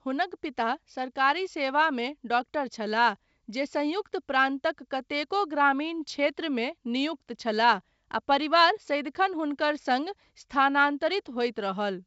हुनक पिता सरकारी सेवामे डॉक्टर छलाह, जे संयुक्त प्रान्तक कतेको ग्रामीण क्षेत्रमे नियुक्त छलाह, आ परिवार सदिखन हुनकर सङ्ग स्थानान्तरित होइत रहल।